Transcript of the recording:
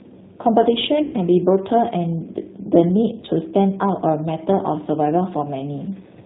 competition can be brutal and did the need to stand out a matter of survival for many